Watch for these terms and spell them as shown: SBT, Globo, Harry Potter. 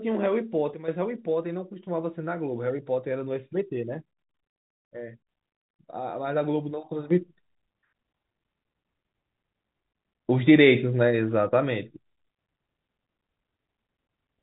tinha um Harry Potter, mas Harry Potter não costumava ser na Globo. Harry Potter era no SBT, né? É. A- mas a Globo não transmite os direitos, né? Exatamente.